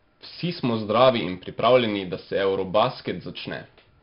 Vsi smo zdravi in pripravljeni, da se eurobasket začne.